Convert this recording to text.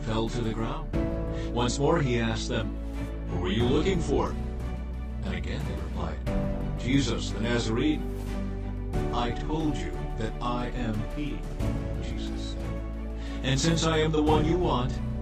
fell to the ground. Once more he asked them, Who were you looking for? And again they replied, Jesus the Nazarene. I told you that I am he, Jesus said. And since I am the one you want,